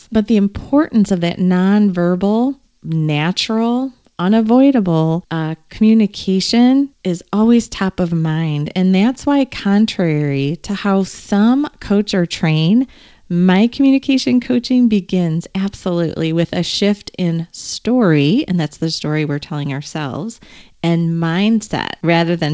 but the importance of that nonverbal natural unavoidable, uh, communication is always top of mind. And that's why, contrary to how some coach or train, my communication coaching begins absolutely with a shift in story, and that's the story we're telling ourselves, and mindset rather than